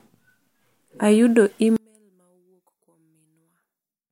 Ayudo imel ma owuok kuiom min wa.